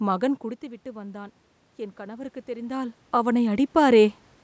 மகன் குடித்துவிட்டு வந்தான், என் கணவருக்குத் தெரிந்தால் அவனை அடிப்பாரே